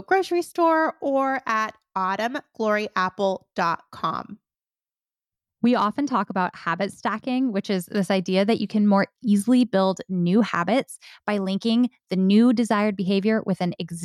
grocery store or at autumngloryapple.com. We often talk about habit stacking, which is this idea that you can more easily build new habits by linking the new desired behavior with an